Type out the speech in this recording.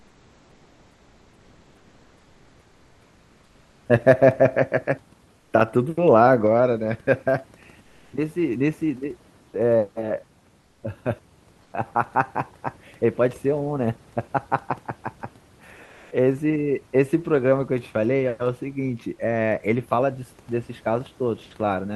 Tá tudo lá agora, né? Nesse, nesse, ne- é, é. Ele pode ser um, né? Esse, esse programa que eu te falei é o seguinte, é, ele fala disso- desses casos todos, claro, né?